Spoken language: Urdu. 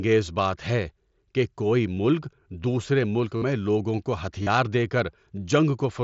انگیز بات ہے کہ کوئی ملک دوسرے ملک میں لوگوں کو ہتھیار دے کر جنگ کو